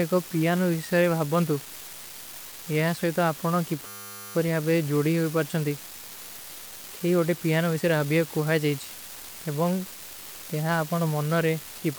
ଏକ ପିଯାନୋଂ ଵିଶେରେ ଭାବନ ଥୂ। ଯହାଁ ସଭୀ ତୋ ଆପନୋଂ କିପରୀ ଆପେ ଜୋଡୀ ହୋଗୀ ପାର୍ଛଂଦୀ। କହୀ ଓଟେ ପିଯାନୋଂ ଵିଶେରେ ଅଭିଯା କୁହାଈ ଜାଯୀଚ। ଏବଂଗ କେହାଁ ଆପନୋଂ ମନନରେ କିପରୀ